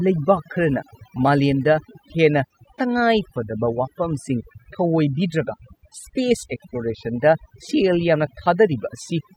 ꯂꯩꯕꯥꯛ ꯈꯔꯅ ꯃꯥꯂꯦꯝꯗ ꯍꯦꯟꯅ ꯇꯉꯥꯏꯐꯗꯕ ꯋꯥꯐꯝꯁꯤꯡ ꯊꯑꯣꯏꯕꯤꯗ꯭ꯔꯒ ꯁ꯭ꯄꯦꯁ ꯑꯦꯛꯁꯄ꯭ꯂꯣꯔꯦꯁꯟꯗ ꯁꯦꯜ ꯌꯥꯝꯅ ꯊꯥꯗꯔꯤꯕ ꯑꯁꯤ